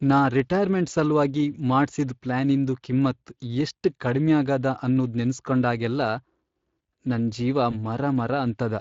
ನಾ ರಿಟೈರ್ಮೆಂಟ್ ಸಲ್ವಾಗಿ ಮಾಡ್ಸಿದ್ ಪ್ಲಾನಿಂದು ಕಿಮ್ಮತ್ತ್ ಎಷ್ಟ್ ಕಡಿಮ್ಯಾಗಾದ ಅನ್ನೂದ್ ನೆನಸ್ಕೊಂಡಾಗೆಲ್ಲಾ ನಂಗ್ ಜೀವ ಮರಮರಾ ಅಂತದ.